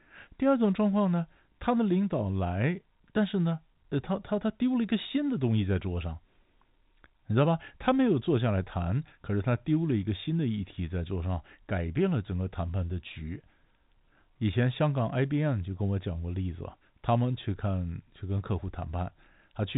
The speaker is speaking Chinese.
第二种状况呢，他的领导来，但是呢，呃，他他他丢了一个新的东西在桌上，你知道吧？他没有坐下来谈，可是他丢了一个新的议题在桌上，改变了整个谈判的局。以前香港 IBM 就跟我讲过例子。他们去看去跟客户谈判。他去